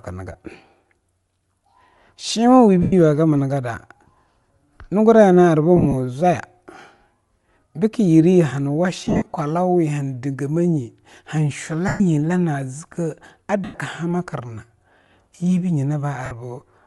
shenwawibe yuwagamun gada nunguraya hana'ar bmo zwaya bke yireyi hanwa shenkwalo we han dinge manyi han shulane lana zke a dakha makrna yibe nyina ba ar ba